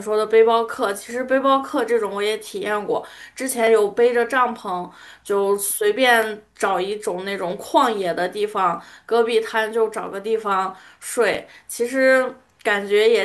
说的背包客，其实背包客这种我也体验过，之前有背着帐篷，就随便找一种那种旷野的地方，戈壁滩就找个地方睡，其实感觉也